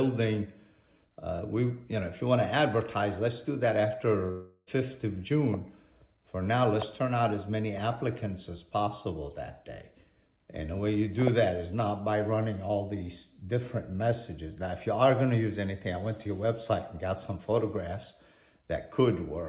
building uh, we, you know, if you want to advertise, let's do that after 5th of June. For now, let's turn out as many applicants as possible that day. And the way you do that is not by running all these different messages. Now, if you are going to use anything, I went to your website and got some photographs that could